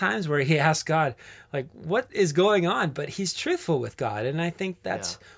times where he asks God, like, what is going on? But he's truthful with God. And I think that's yeah.